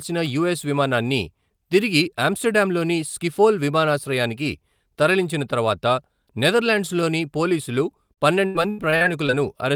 US విమానాన్ని తిరిగి ఆమ్స్టర్డామ్లోని స్కిఫోల్ విమానాశ్రయానికి తరలించిన తర్వాత నెదర్లాండ్స్లోని పోలీసులు పన్నెండు మంది ప్రయాణికులను